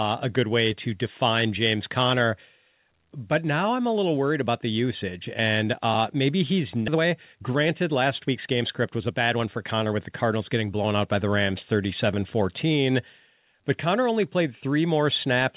a good way to define James Conner. But now I'm a little worried about the usage, and uh, maybe he's not the way. Granted, last week's game script was a bad one for Conner with the Cardinals getting blown out by the Rams 37 14. But Conner only played three more snaps